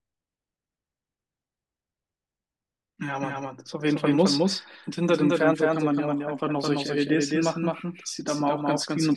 Ja, Mann, das ist auf jeden Fall ein Muss. Und hinter den Fernseher kann man ja auch einfach noch solche LEDs hinmachen. Das sieht dann mal auch ganz